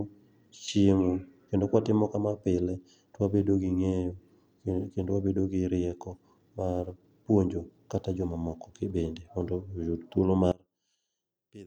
chiemo. Kendo kwatimo kama pile twabedo gi ng'eyo kendo wabedo gi rieko mar puonjo kata jomamoko kabinde mondo oyud thuolo mar pidho